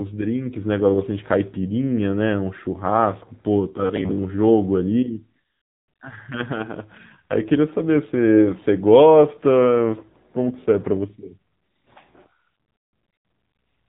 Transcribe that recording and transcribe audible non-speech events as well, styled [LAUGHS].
os drinks, né? Igual eu gosto de caipirinha, né? Um churrasco, pô, tá vendo um jogo ali. [LAUGHS] Aí eu queria saber se você gosta, como que isso é pra você?